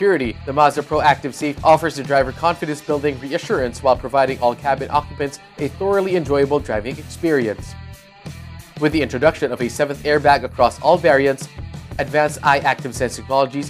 security, the Mazda Proactive Safe offers the driver confidence building reassurance while providing all cabin occupants a thoroughly enjoyable driving experience. With the introduction of a seventh airbag across all variants, advanced i-Activsense technologies